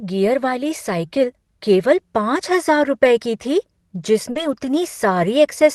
gear वाली cycle केवल पाँच हजार रुपये की थी जिसमें उतनी सारी ऐक्सेसरीज़